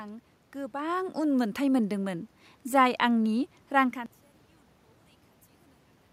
आं गोबां उन मोनथाय मोनदोंमोन, जाय आंनि रांखान्थियारि इयुनखौ रैखाथि होनो हागोन।